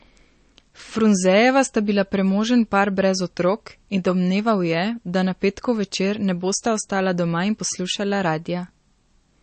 Frunzejeva sta bila premožen par brez otrok in domneval je, da na petkov večer ne bosta ostala doma in poslušala radia.